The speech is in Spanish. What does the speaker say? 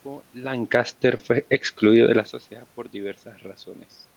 Lancaster fue excluido de la sociedad por diversas razones.